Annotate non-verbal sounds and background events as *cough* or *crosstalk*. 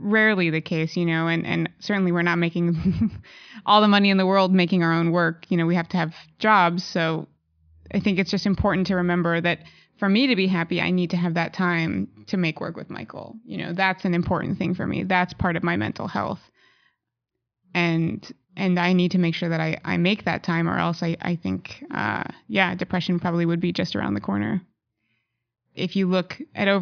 rarely the case, you know, and, and certainly we're not making *laughs* all the money in the world making our own work. You know, we have to have jobs. So I think it's just important to remember that for me to be happy, I need to have that time to make work with Michael. You know, that's an important thing for me. That's part of my mental health. And and I need to make sure that I, I make that time or else I, I think uh, yeah, depression probably would be just around the corner. If you look at